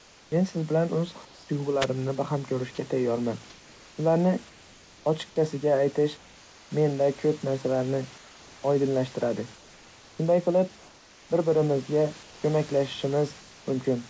Men siz bilan o'z his-tuyg'ularimni baham ko'rishga tayyorman, ularni ochiqchasiga aytish, menda ko'p narsalarni oydinlashtiradi, shunday qilib, bir-birimizga ko'maklashishimiz mumkin.